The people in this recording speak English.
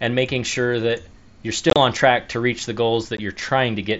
and making sure that you're still on track to reach the goals that you're trying to get